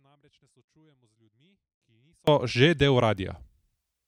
že del radia.